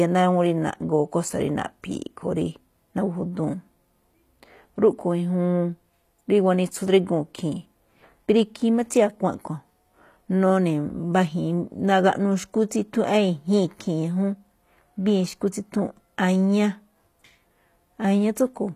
ná awúun rí naꞌgoo kósa̱ rí naꞌphi̱i̱ a̱ꞌkhue̱n rí nagóó judúu̱n, rúꞌkhue̱n ñajuun rí guanitsu dríguu̱n ikhii̱n. Pero ikhiin máꞌ tsí a̱ꞌkuáan a̱ꞌkhue̱n, none̱ nagaꞌnuu xu̱kú tsí nuthúu̱n á i̱jíi̱n ikhii̱n ñajúún, mbíin xu̱kú tsí nuthúu̱n a̱ña. A̱ña tsúꞌkhue̱n